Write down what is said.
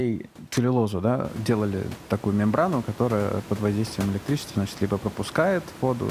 статей целлюлозу, да, делали такую мембрану, которая под воздействием электричества, значит, либо пропускает воду,